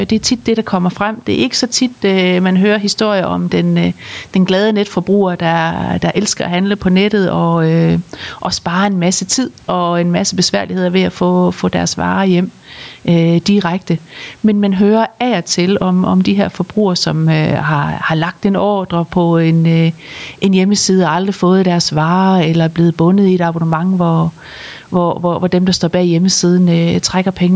er tit det, der kommer frem. Det er ikke så tit, man hører historier om den, den glade netforbruger, der, der elsker at handle på nettet og, og spare en masse tid og en masse besværligheder ved at få, få deres varer hjem øh, direkte. Men man hører af og til om, om de her forbrugere, som øh, har, har lagt en ordre på en, øh, en hjemmeside og aldrig fået deres varer, eller er blevet bundet i et abonnement, hvor, hvor, hvor, hvor dem, der står bag hjemmesiden, øh, trækker pengene